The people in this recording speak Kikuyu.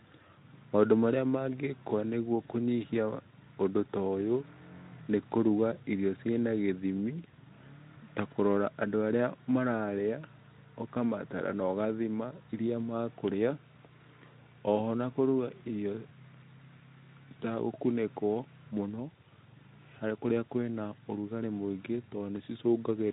Maũndũ marĩa mangĩkwo nĩguo kũnyihia ũndũ ta ũyũ, nĩ kũruga irio cina gĩthimi, ta kũrora andũ arĩa mararĩa, ũkamatara na ũgathima irĩa maekũurĩa, oho na kũrũga ĩrio citegũkunĩkwo mũno, hari kũrĩa kwĩna ũrugarĩ mũingĩ tondũ nĩ cĩcũngagĩrĩria